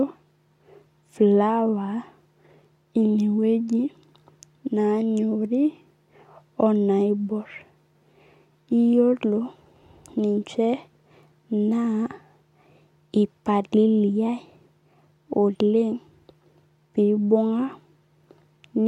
flower inewueji na ketii naibor onaanyori iyolo naa ipalilia oleng pibunga